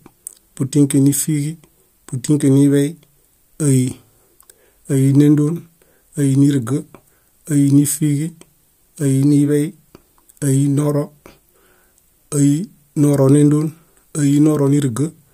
bútĩken nífiġi, bútĩken niḃey, ái, áinendon, áineriga, áinifiġi, ái niḃey, ái noro, ái noro néndon, ái noro níriga,